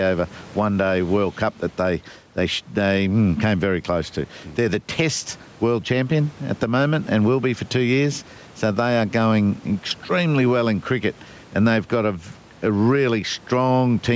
over one day World Cup that they they they hmm, came very close to? Hmm. They're the Test world champion at the moment and will be for two years. So they are going extremely well in cricket, and they've got a a really strong